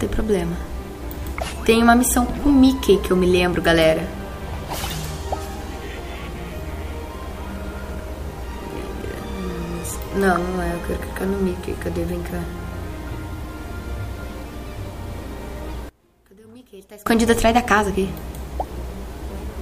tem problema. Tem uma missão com o Mickey que eu me lembro, galera. Não, não é. Eu quero clicar no Mickey. Cadê? Vem cá. Cadê o Mickey? Ele tá escondido atrás da casa aqui.